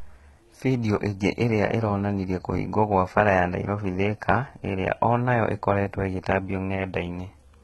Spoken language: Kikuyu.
findio ĩngĩ irĩa ironanirie kũhingwo gwa barabara ya Nairofi- Thĩka ĩrĩa onayo ĩkoretwo ĩgĩtambio nge'nda-inĩ